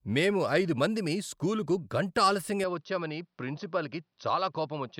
మేం ఐదు మందిమి స్కూలుకు గంట ఆలస్యంగా వచ్చామని ప్రిన్సిపాల్కి చాలా కోపమొచ్చింది.